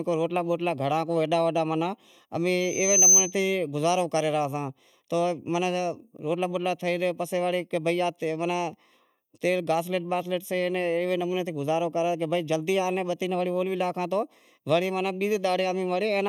روٹلا بوٹلا گھنڑاں کو ہیڈاں ہوڈاں ماناں امیں ایوے نمونے تے گزارو کرے رہاساں تو ماناں روٹلا بوٹلا تھئی زائیں ماناں تیل گاسلیٹ باسلیٹ سے ماناں ایوے نمونے تے گزارو کراں کہ بھئی جلدی بتی ناں اولہوی ناکھاں تو وری بیزے دہاڑے ایناں